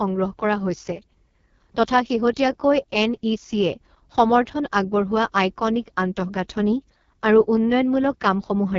সংগ্ৰহ কৰা হৈছে তথা শেহতীয়াকৈ এনইচিয়ে সমৰ্থন আগবঢ়োৱা আইকনিক আন্তঃগাঁথনি আৰু উন্নয়নমূলক কামসমূহৰে